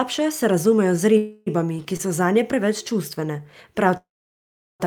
se razumejo z ribami, ki so zanje preveč čustvene, prav